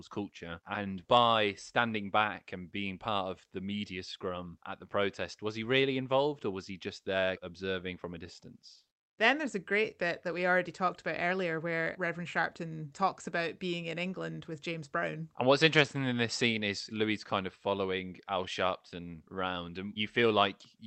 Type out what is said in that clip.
culture. And by standing back and being part of the media scrum at the protest, was he really involved or was he just there observing from a distance? Then there's a great bit that we already talked about earlier where Reverend Sharpton talks about being in England with James Brown. And what's interesting in this scene is Louis kind of following Al Sharpton round and you feel like